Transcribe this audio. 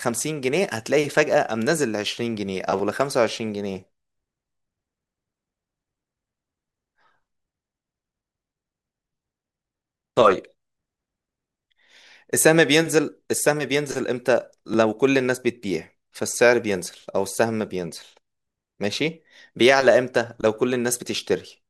50 جنيه هتلاقي فجأة قام نزل ل 20 جنيه او ل 25 جنيه طيب السهم بينزل السهم بينزل امتى لو كل الناس بتبيع فالسعر بينزل او السهم بينزل ماشي بيعلى امتى لو كل الناس بتشتري